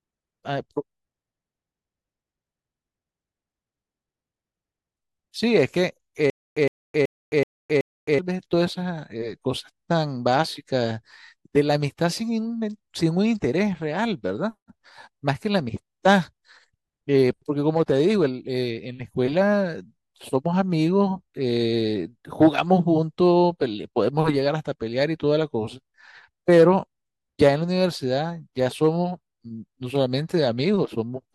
Ah, po- sí, es que, eh, tal vez todas esas eh, cosas tan básicas de la amistad sin, un- sin un interés real, ¿verdad? Más que la amistad Eh, porque como te digo, el- eh, en la escuela somos amigos, eh, jugamos juntos, pele- podemos llegar hasta pelear y toda la cosa, pero ya en la universidad ya somos mm, no solamente amigos, somos